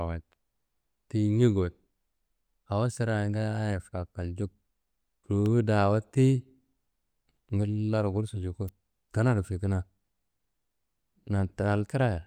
marrawayit. Tiyi ñea goyi awo sirea ngaaye fa- fakaljo dowoi do awo tiyi ngillaro kursu cuku dinaro fikina na daal kraya,